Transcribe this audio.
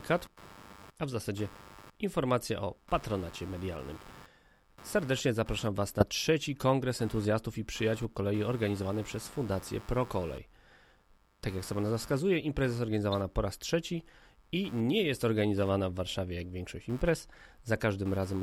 a w zasadzie informacja o patronacie medialnym. Serdecznie zapraszam Was na trzeci kongres entuzjastów i przyjaciół kolei organizowany przez Fundację ProKolej. Tak jak sama nazwa wskazuje, impreza jest organizowana po raz trzeci i nie jest organizowana w Warszawie jak większość imprez. Za każdym razem